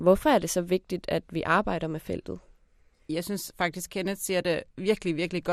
Hvorfor er det så vigtigt, at vi arbejder med feltet? Jeg synes faktisk, Kenneth siger det virkelig, virkelig